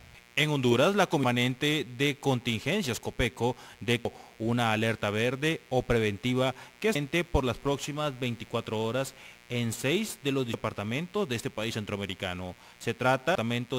En Honduras, la Comisión Permanente de Contingencias COPECO declaró una alerta verde o preventiva que vigente por las próximas 24 horas en seis de los departamentos de este país centroamericano. Se trata departamentos